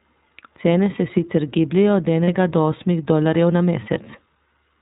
Cene se sicer gibljejo od enega do osmih dolarjev na mesec.